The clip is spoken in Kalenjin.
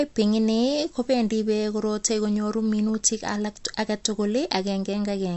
piping[cs ni kobendi beek korote, konyoru minutik alak tugul, agenge eng agenge